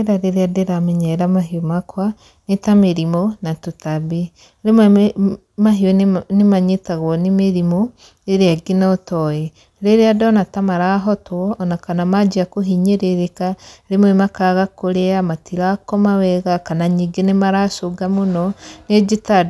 rĩrĩa ndĩramenyerera mahĩu makwa nĩ ta mĩrimũ na tũtambi. Rĩmwe mahiũ nĩ manyitagwo nĩ mĩrimũ ĩrĩa nginya ũtowĩ. Rĩria ndona ta marahotwo, manjia kũhinyĩrĩrĩka rĩmwe makaga kũrĩa, matirakoma wega kana nĩ maracũnga mũno, nĩnjĩtaga